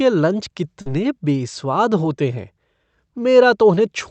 के लंच कितने बेस्वाद होते हैं, मेरा तो उन्हें